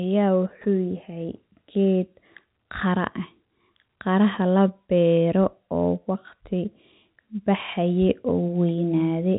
ayaa waxuu yahay, geed qara ah ,qaraha la beero oo waqti baxaye oo weynaade